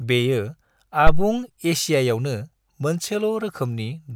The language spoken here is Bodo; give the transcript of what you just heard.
बेयो आबुं एसियायावनो मोनसेल' रोखोमनि